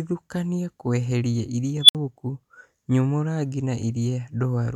Tigithũkania kweheria iria thũku, nyumu rangi na iria ndwaru